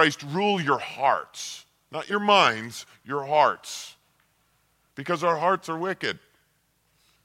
Christ rule your hearts, not your minds, your hearts. Because our hearts are wicked